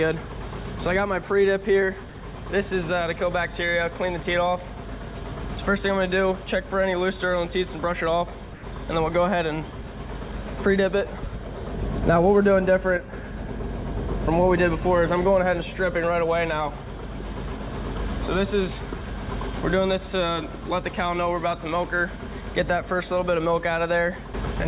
good. So I got my pre-dip here. This is uh, to kill bacteria, clean the teat off. First thing I'm gonna do, check for any loose dirt on the teats and brush it off. And then we'll go ahead and pre-dip it. Now what we're doing different from what we did before is I'm going ahead and stripping right away now. So this is, we're doing this to let the cow know we're about to milk her, get that first little bit of milk out of there, and